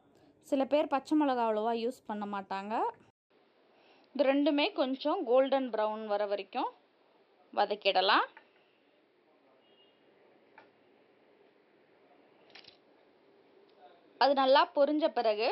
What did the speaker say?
சில பேர் பச்சை மிளகா அவ்வளோவா யூஸ் பண்ண மாட்டாங்க இது ரெண்டுமே கொஞ்சம் கோல்டன் ப்ரௌன் வர வரைக்கும் வதக்கிடலாம் அது நல்லா பொரிஞ்ச பிறகு